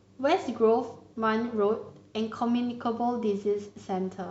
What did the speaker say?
West Grove Marne Road and Communicable Disease Centre